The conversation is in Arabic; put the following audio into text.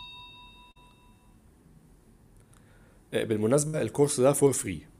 آه، بالمناسبه الكورس ده فور فري